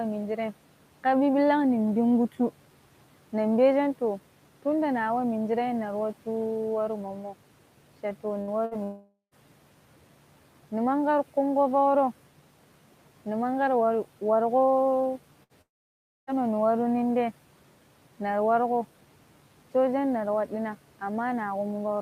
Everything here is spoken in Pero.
minjire ƙabi bilang ni ɓinkittu nan ɓeejen toh tunda na wa minjiren na narawatu woru mommo, sha to na waru ni mangar ƙunƙo fuƙro ni mangar war-warƙo kakkeno ni waru ninde na warƙo shoojen nar kwaɗina amma na ƙumu foƙrom